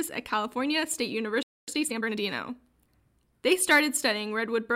at California State University, San Bernardino. They started studying redwood burl